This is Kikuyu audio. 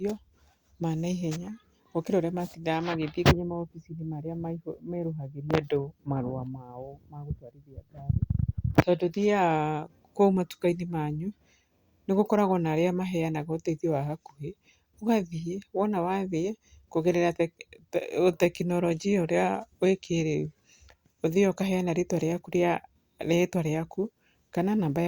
ma naihenya gũkĩra ũrĩa matindaga magĩthiĩ nginya maobici-inĩ marĩa merũhagĩria andũ marũa mao ma gũtwarithia ngari. Tondũ ũthiaga kũu matuka-inĩ manyu, nĩ gũkoragwo na arĩa maheanaga ũteithio wa hakuhĩ. Ũgathiĩ, wona wathiĩ, kũgerera ũtekinoronjia ũrĩa wĩ kĩrĩu, ũthiaga ũkaheana rĩtwa rĩaku rĩa rĩtwa rĩaku, kana namba